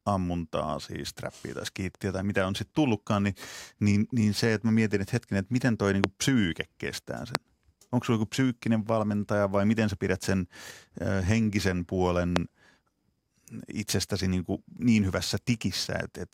ammuntaa, siis trappia tai skiittiä tai mitä on sitten tullutkaan, niin, niin, niin se, että mä mietin, että hetken, että miten toi niinku psyyke kestää sen. Onko sulla joku psyykkinen valmentaja vai miten sä pidät sen äh, henkisen puolen itsestäsi niinku niin hyvässä tikissä, että, et